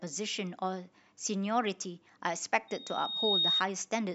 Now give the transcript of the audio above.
position or seniority are expected to uphold the highest standards